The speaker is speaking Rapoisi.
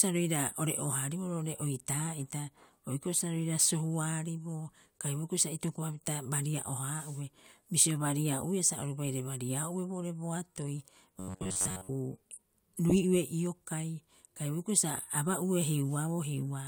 sa roira ore'oohaariboo roo'ore oitaa; ita. Boikiro sa roira sohuaariboo kai boikiro sa itokopapita baria'ohaa'ue. bisio baria'o uiia sa orubaire baria'o'ue boo'ore boatoi. Boikiro sa rui'ue iokai haia boikiro sa a ba'ue heuaboo, heuaboo.